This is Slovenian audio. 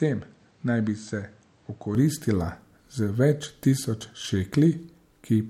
tem naj bi se okoristila z več tisoč šekli, ki